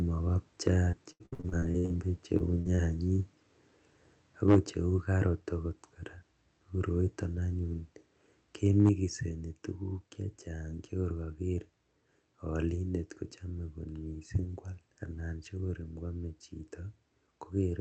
mokopchat, cheuu maembe, cheuu nyanyik akoi cheuu karot okot kora, koroiton anyun kemikiseni tukuk chechang chekor koker olindet kochome kot mising kwaal anan chekor kwomee chito kokeree